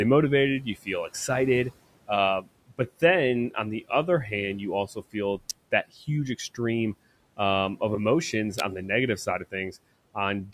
motivated, you feel excited, uh, but then on the other hand, you also feel that huge extreme um, of emotions on the negative side of things on